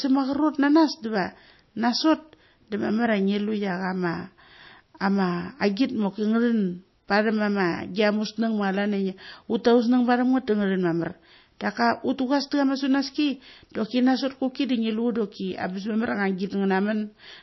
sem a achrot nanas deva. Aeva nasot da mamar ia gie luia kama ama agit ma choki ngathan pathem ama gia musung ma clan ia ngi autusng bathem ngaeth da nga tan mamar. Daka utu gasta kama sunaski, doki na sot koki de nge lu doki abes mamar ia ana git ngna mun